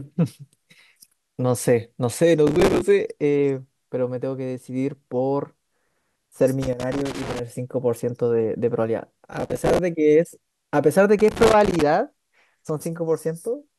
no sé, no sé, no sé, no sé. eh, pero me tengo que decidir por... ser millonario y tener 5% de, de probabilidad. A pesar de que es, a pesar de que es probabilidad, son cinco por ciento